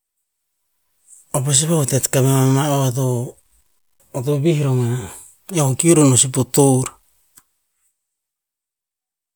pasi va'utet kam ma ama to, o to vih romana, eo kiu ror si po tor.